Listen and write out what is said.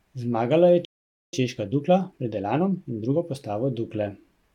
Zmagala je češka Dukla pred Elanom in drugo postavo Dukle.